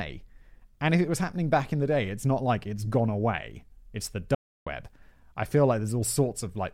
day? And if it was happening back in the day, it's not like it's gone away. It's the dark web. I feel like there's all sorts of like